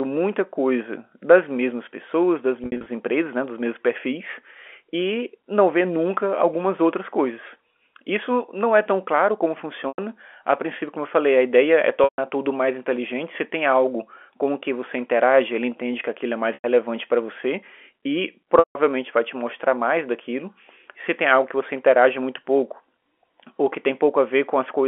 muita coisa das mesmas pessoas, das mesmas empresas, né, dos mesmos perfis, e não vê nunca algumas outras coisas. Isso não é tão claro como funciona. A princípio, como eu falei, a ideia é tornar tudo mais inteligente. Se tem algo com o que você interage, ele entende que aquilo é mais relevante para você e provavelmente vai te mostrar mais daquilo. Se tem algo que você interage muito pouco, ou que tem pouco a ver com as coisas